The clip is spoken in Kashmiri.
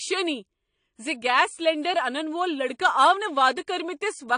پریشٲنی ز گیس سلنڈر انن وول لڈكہٕ آو نہٕ واعدٕ كرِمٕتِس